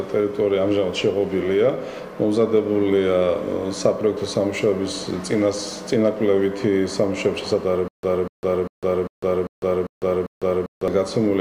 ტერიტორია ამჟამად შეღობილია, მომზადებულია საპროექტო სამუშაოების წინას წინაკვლევითი სამუშაოების ჩატარებლად. გაცემულია